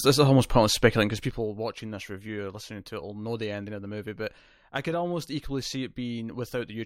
is almost pointless speculating because people watching this review or listening to it will know the ending of the movie, but I could almost equally see it being without the